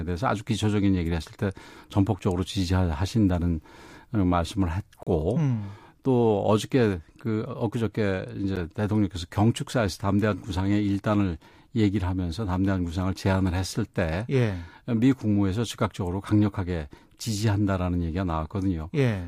대해서 아주 기초적인 얘기를 했을 때 전폭적으로 지지하신다는 말씀을 했고 음. 또 어저께 그 엊그저께 이제 대통령께서 경축사에서 담대한 구상의 일단을 얘기를 하면서 담대한 구상을 제안을 했을 때미 예. 국무에서 즉각적으로 강력하게 지지한다라는 얘기가 나왔거든요. 예.